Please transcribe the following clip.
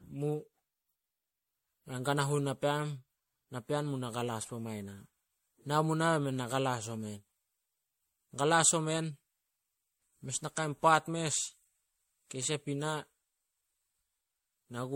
mu na gana huenu napean, mu na galas bo mai na. Nao mu nah, be men na galas omen. Kalas omen, mes nakai poat mes kei sep ina, na ku